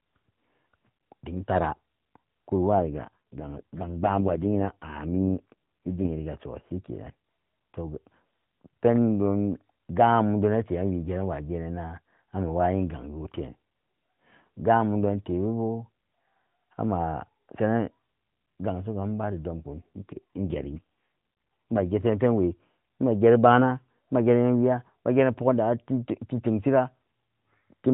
ding tara kuriwariga ga-gang kpbambu adiginan ameen edigirirga to shikenan to pendon gaan mum donate'em wegeranwa geen nan-na amawayin gang yoten gam mum don tebebo amma sanan gangsoga enbari domkun engeri imagepen penswe imagerun ebaan ima geran nyamwiya mageran poggandatimtengshira